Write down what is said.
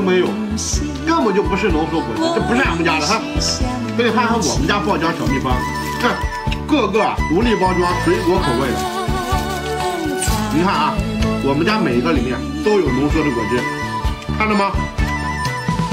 没有，根本就不是浓缩果汁，这不是俺们家的哈。给以看看我们家爆浆小秘方，这个个独立包装，水果口味的。你看啊，我们家每一个里面都有浓缩的果汁，看到吗？